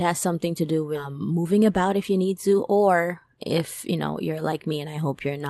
has something to do with um, moving about if you need to, or if you know you're like me, and I hope you're